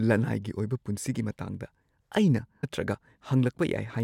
ꯂꯅꯥꯏꯒꯤ ꯑꯣꯏꯕ ꯄꯨꯟꯁꯤꯒꯤ ꯃꯇꯥꯡꯗ ꯑꯩꯅ ꯅꯠꯇ꯭ꯔꯒ ꯍꯪꯂꯛꯄ ꯌꯥꯏ